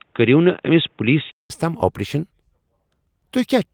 کٔرِو نہٕ أمِس پولیس یِنس تام آپریشن۔ تُہۍ کیاہ